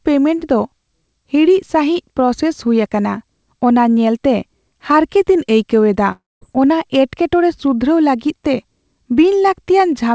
payment ᱫᱚ ᱦᱤᱲᱤᱡ ᱥᱟᱹᱦᱤᱡ ᱯᱨᱚᱥᱮᱥ ᱦᱩᱭ ᱟᱠᱟᱱᱟ ᱚᱱᱟ ᱧᱮᱞᱛᱮ ᱦᱟᱨᱠᱮᱛᱤᱧ ᱟᱹᱭᱠᱟᱹᱣ ᱮᱫᱟ, ᱚᱱᱟ ᱮᱴᱠᱮᱴᱚᱬᱮ ᱥᱩᱫᱷᱨᱟᱹᱣ ᱞᱟᱹᱜᱤᱫᱛᱮ ᱵᱤᱱ ᱞᱟᱹᱠᱛᱤᱭᱟᱱ